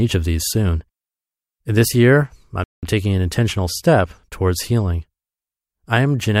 each of these soon. This year, I'm taking an intentional step towards healing. I am